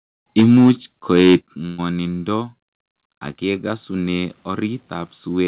Imuch koet ngwanindoo agekasunee oreet ap suweet